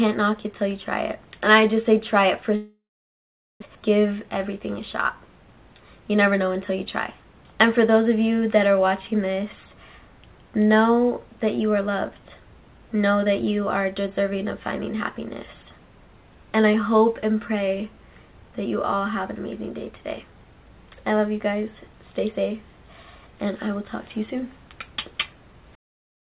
can't knock it till you try it. And I just say try it for Give everything a shot. You never know until you try. And for those of you that are watching this, know that you are loved. Know that you are deserving of finding happiness. And I hope and pray that you all have an amazing day today. I love you guys. Stay safe. And I will talk to you soon.